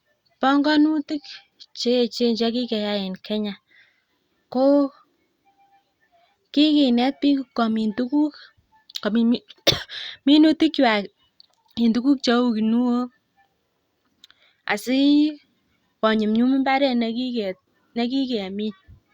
Ponganutik cheechen che kikeyai eng Kenya ko kikinet biik komin minutikwai kominchi tukuk cheu kinuok. Asi konyumnyum mbaret nekikominin'git